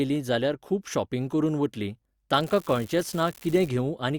गेलीं जाल्यार खूब शॉपिंग करून वतलीं, तांकां कळचेंच ना कितें घेवूं आनी